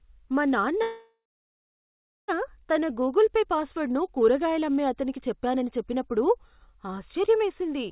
మా నాన్న తన గూగుల్ పే పాస్వర్డ్ను కూరగాయలు అమ్మే అతనికి చెప్పానని చెప్పినప్పుడు ఆశ్చర్యమేసింది.